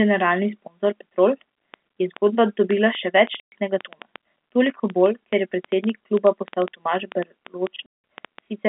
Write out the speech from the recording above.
generalni sponzor Petrol, je zgodba dobila še več resnega tona, toliko bolj, ker je predsednik kluba postal Tomaž Berločnik, sicer